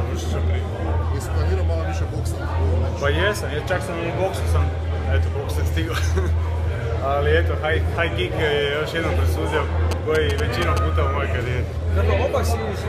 površiti što prije. Jesi planirao malo više boksa? Pa jesam, ja čak sam i u boksu sam, eto boksa sam stigao. Ali eto, high, high kick je još jednom presuzio koji većina puta u mojoj karijeri. Dakle, oba si iz,